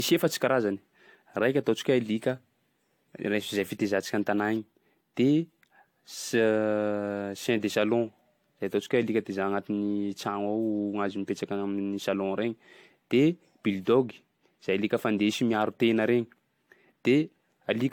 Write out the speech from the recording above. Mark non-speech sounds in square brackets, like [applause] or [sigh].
misy efatsy karazany: raika ataontsika hoe alika, rai- zay fitaizantsika an-tanà igny; de s- [hesitation] chien de salon, zay ataontsika hoe alika taizà agnatin'ny tragno ao, mahazo mipetraky agny amin'ny salon regny; de bulldog zay alika fandesy miaro tena regny; de alika